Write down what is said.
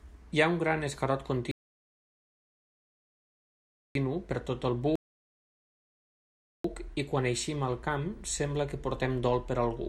Hi ha un gran escarot continu per tot el buc i quan eixim al camp sembla que portem dol per algú.